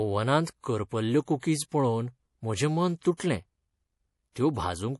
ओव्हनांत करपल्ल्यो कुकीज पळोवन म्हजें मन तुटलें. त्यो भाजूंक